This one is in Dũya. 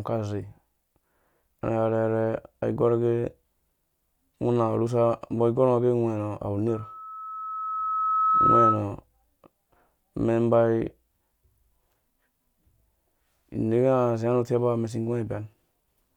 ai gɔr agɛ, ungo una rhusa, umbɔ aigɔr ngo age ngwea awu uner ungwɛ ã nɔ̃ umɛn imbai ineke unga aziã nu utepa umɛn isu igũmen ibɛm